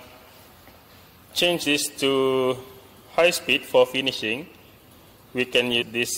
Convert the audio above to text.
change this to high speed for finishing, we can use this